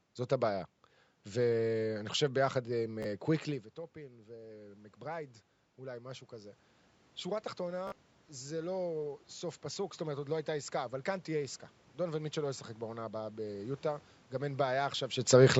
זאת הבעיה. ואני חושב ביחד עם אה, קוויקלי וטופין ומקברייד, אולי משהו כזה. שורה תחתונה, זה לא סוף פסוק, זאת אומרת, עוד לא הייתה עסקה, אבל כאן תהיה עסקה. דונובל מיטשל לא ישחק בעונה הבאה ביוטה, גם אין בעיה עכשיו שצריך